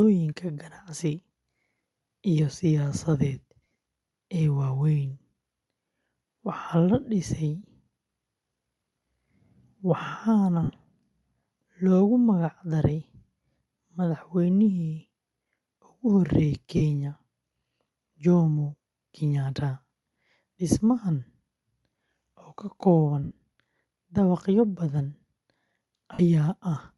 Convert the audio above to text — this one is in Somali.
dhacdooyinka ganacsi iyo siyaasadeed ee waaweyn, waxaa la dhisay waxaana loogu magac daray madaxweynihii ugu horreeyay Kenya, Jomo Kenyatta. Dhismahan oo ka kooban, ayaa ah